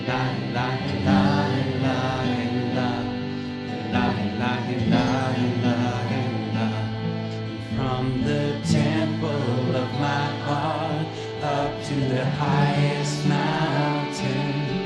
to the highest mountain,